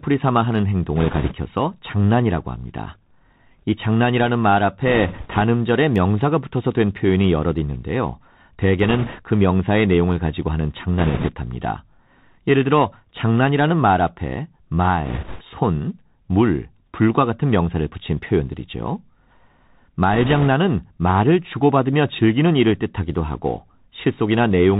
삼아 하는 행동을 가리켜서 장난이라고 합니다. 이 장난이라는 말 앞에 단음절에 명사가 붙어서 된 표현이 여럿 있는데요. 대개는 그 명사의 내용을 가지고 하는 장난을 뜻합니다. 예를 들어 장난이라는 말 앞에 말, 손, 물, 불과 같은 명사를 붙인 표현들이죠. 말장난은 말을 주고받으며 즐기는 일을 뜻하기도 하고 실속이나 내용이